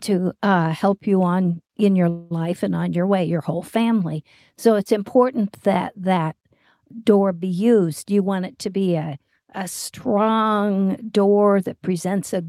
to uh, help you on in your life and on your way, your whole family. So it's important that that door be used. You want it to be a a strong door that presents a